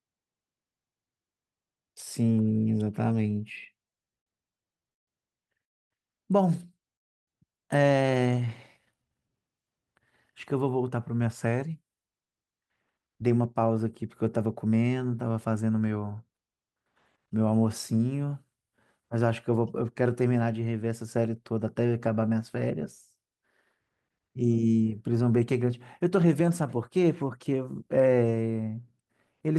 Sim, exatamente. Bom, é, acho que eu vou voltar para minha série. Dei uma pausa aqui porque eu tava comendo, tava fazendo meu, meu almocinho. Mas eu acho que eu vou, eu quero terminar de rever essa série toda até acabar minhas férias. E Prison Break é grande. Eu tô revendo, sabe por quê? Porque é, eles